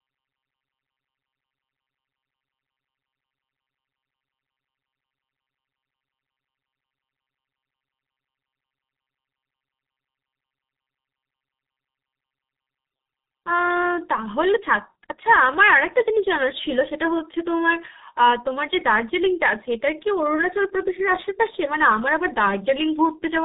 আহ তাহলে থাক আচ্ছা আমার আরেকটা জিনিস জানার ছিল সেটা হচ্ছে তোমার আহ, তোমার যে দার্জিলিংটা আছে এটা কি অরুণাচল প্রদেশের আশেপাশে মানে আমার আবার দার্জিলিং ঘুরতে যাওয়ার